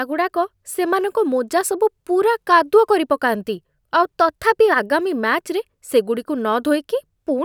ପିଲାଗୁଡ଼ାକ ସେମାନଙ୍କ ମୋଜା ସବୁ ପୂରା କାଦୁଅ କରିପକାନ୍ତି, ଆଉ ତଥାପି ଆଗାମୀ ମ୍ୟାଚ୍‌ରେ ସେଗୁଡ଼ିକୁ ନଧୋଇକି